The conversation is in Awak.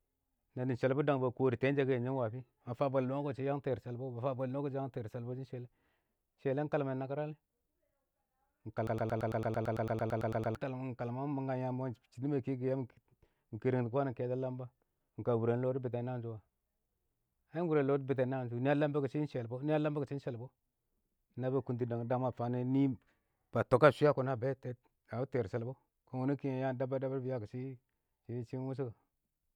nɛɛntɪn shɛlbɔ kinge ba kɔ dɪ tɛ ɪng shɛ kɛ ɪng wa fɪ, ma fa bwɛl nɔ kɛ shɪ ka tɛɛr bɔ shɛlbɔ, ma fa bwɛl nɔ kɛ shɪ ba tɛɛr bɔ shɛlbɔ, shɛlbɔ ɪng kalmɛ, ɪng kalmɛ, mɪ mang kwaan yaam mɪ chɪbɪ chɪbɪ wɪ, mɪ kərəngtu kwaan kɛtɔ, a lambɔ, ka wʊrɛn lɔ dɪ bɪtɛ naan shʊ wa? daan ɪng wʊrɛn lɔ dɪ bɪtɛ naan shʊ wɔ, nɪ a lambɔ nɪ a lambɔ kɔ shɪn shɛlbɔ nɪ a lambɔ shɪn shɛlbɔ na ba kʊntɪ dang, dang ma fa nɛ nɪ ba tɔkɛ a shwɪya kɔn a bɛ a wɪ tɛɛr shɛlbɔ kɪngɛ yam dabɪt dabɪt kɔ shɪ bɪ shelbɔ, ka lam bɪ yakɔ, shɪ shɪ ɪng wʊshɔ.